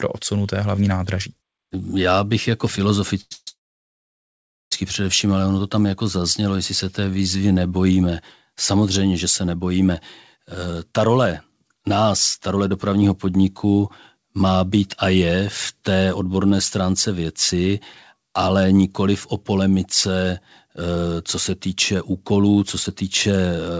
pro odsunuté hlavní nádraží. Já bych jako filozoficky především, ale ono to tam jako zaznělo, jestli se té výzvy nebojíme. Samozřejmě, že se nebojíme. Eh, ta role nás, role dopravního podniku, má být a je v té odborné stránce věci, ale nikoli v polemice, eh, co se týče úkolů, co se týče eh,